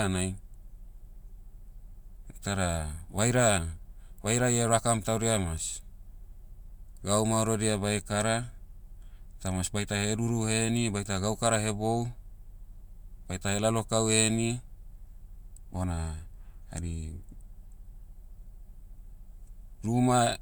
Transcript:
neganai, iteda vaira- vairai erakam taudia mas, gau maorodia bae kara. Tamas baita heduru heni baita gaukara hebou, baita helalokau heni, bona, hari, ruma-